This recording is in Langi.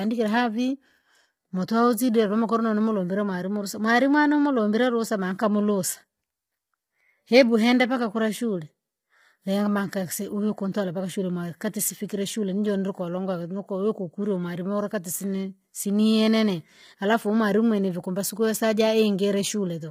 haa vii, motwo uzidie rumo kono nimulumbile mali mulusa malimwana umulumbile ruhusa mankamulusa. Yebu henda mpaka kula shule, nehuma nkasi huyu kuntwala mpaka shule mwai kati sifikire shule njondru kolonga nuku yuku kurya umali moloka tisine, siniyene nini? Alafu umali umwene vii kumbe sikwesaja ingile shule tuku,